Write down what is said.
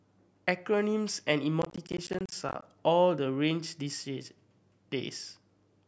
acronyms and emoticons are all the rage these days